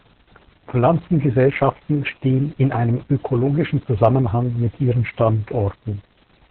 Pflanzengesellschaften stehen in einem ökologischen Zusammenhang mit ihren Standorten.